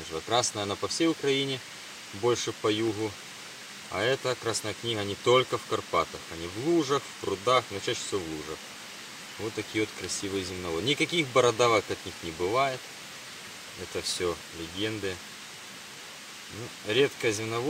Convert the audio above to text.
оранжевая. Красная она по всей Украине, больше по югу. А эта красная книга не только в Карпатах, они в лужах, в прудах, но чаще всего в лужах. Вот такие вот красивые земноводные. Никаких бородавок от них не бывает. Это все легенды. Ну, редкая земноводная,